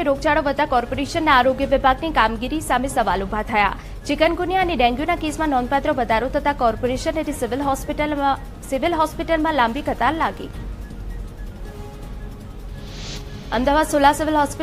રોગચાળો વધતા કોર્પોરેશનના આરોગ્ય વિભાગની કામગીરી સામે સવાલ ઉભા થયા ચિકનગુનિયા અને ડેન્ગ્યુના કેસમાં નોંધપાત્ર વધારો થતા કોર્પોરેશન અને સિવિલ હોસ્પિટલમાં સિવિલ હોસ્પિટલમાં લાંબી કતાર લાગી અમદાવાદ સોલા સિવિલ